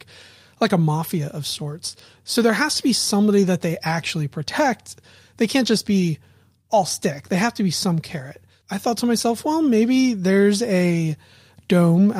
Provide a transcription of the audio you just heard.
like a mafia of sorts. So there has to be somebody that they actually protect. They can't just be all stick. They have to be some carrot. I thought to myself, well, maybe there's a Dome. Uh,